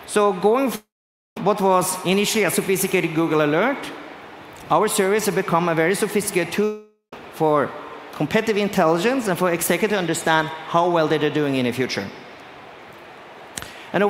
So going what was initially a sophisticated Google Alert, our service has become a very sophisticated tool for competitive intelligence and for executives to understand how well they're doing in the future. And over